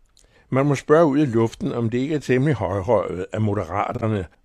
Man må spørge ud i luften, om det ikke er temmelig højrøvet af moderaterne